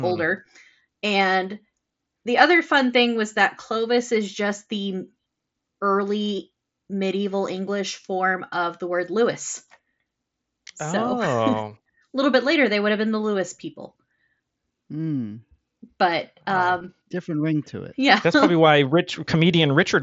older. And the other fun thing was that Clovis is just the early medieval English form of the word Lewis. So Oh. a little bit later, they would have been the Lewis people. Mm, But um, different ring to it. yeah, That's probably why rich comedian Richard